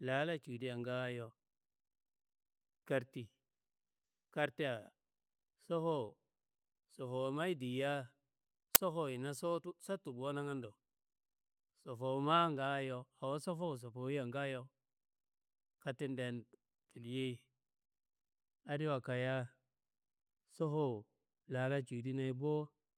Lala cuwudia ngaayo karti, kartea sofowu sofowumayi diaá, sofoyi na sottu bo nangando, sofowuma ngaayo awo sofowu sofoyiya ngaayo katteden tilliyei, adiwa kayiya sofowu lala cuwudi naye bo,